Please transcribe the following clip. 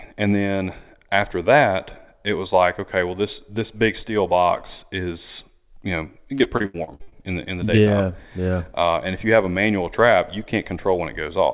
And then after that, it was like, okay, well this this big steel box is you know get pretty warm in the in the daytime. Yeah, yeah. Uh, and if you have a manual trap, you can't control when it goes